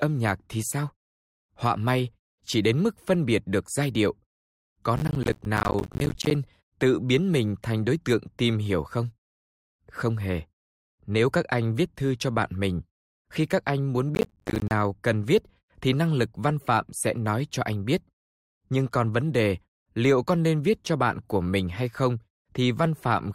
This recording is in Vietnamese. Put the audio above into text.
âm nhạc thì sao họa may chỉ đến mức phân biệt được giai điệu có năng lực nào nêu trên tự biến mình thành đối tượng tìm hiểu không không hề nếu các anh viết thư cho bạn mình khi các anh muốn biết từ nào cần viết thì năng lực văn phạm sẽ nói cho anh biết. Nhưng còn vấn đề liệu con nên viết cho bạn của mình hay không thì văn phạm